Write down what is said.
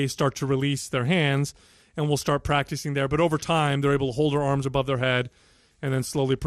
start to release their hands and we'll start practicing there. But over time, they're able to hold their arms above their head and then slowly